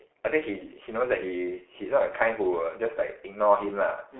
I think he he knows that he he's not the kind who will just like ignore him ah